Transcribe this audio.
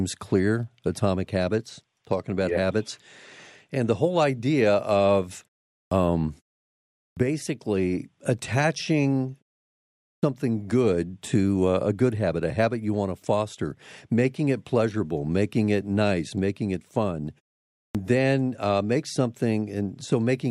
Clear, Atomic Habits, talking about yes. habits. And the whole idea of um, basically attaching something good to uh, a good habit, a habit you want to foster, making it pleasurable, making it nice, making it fun, and then uh, make something, and so making